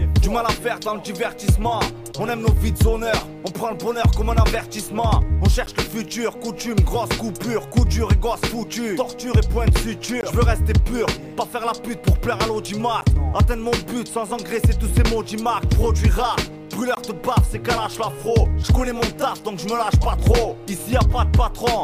Du mal à faire dans le divertissement. On aime nos vides honneurs on prend le bonheur comme un avertissement. On cherche le futur, coutume, grosse coupure, coup dur et gosse foutu. Torture et point de suture, je veux rester pur, pas faire la pute pour plaire à l'audimat. Atteindre mon but sans engraisser tous ces maudits marques produit rare. Brûleur de barres c'est la l'afro. Je connais mon taf donc je me lâche pas trop. Ici y'a pas de patron,